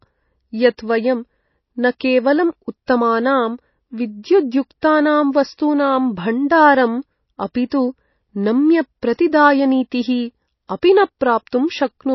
यत् वयं न केवलं उत्तमानां विद्युद्युक्तानां वस्तूनां भण्डारम् अपि तु नम्यप्रतिदायनीतीः अपि न प्राप्तुं शक्नुमः